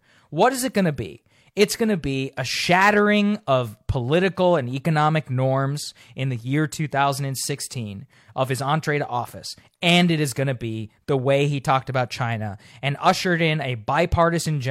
what is it going to be? It's going to be a shattering of political and economic norms in the year 2016 of his entree to office. And it is going to be the way he talked about China and ushered in a bipartisan